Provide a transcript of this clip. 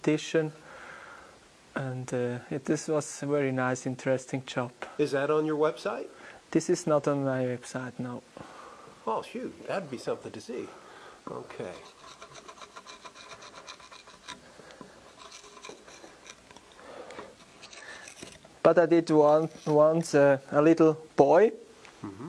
competition. And uh, it, this was a very nice, interesting job. Is that on your website? This is not on my website, no. Oh, shoot, that'd be something to see. Okay. But I did one, once uh, a little boy